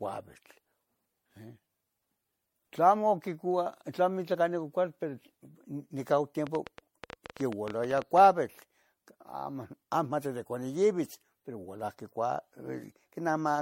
cuavitl, eh, tlamo quicova tlamo tla ic oc cual pero nican oc tiempo yovalaya cuavitl, amo mati de canin yivitz pero oualahque cua cua quinamacah